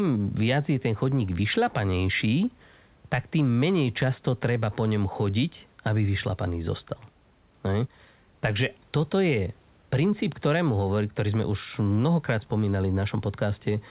čím viac je ten chodník vyšlapanejší, tak tým menej často treba po ňom chodiť, aby vyšlapaný zostal. Ne? Takže toto je princíp, ktorému hovorí, ktorý sme už mnohokrát spomínali v našom podcaste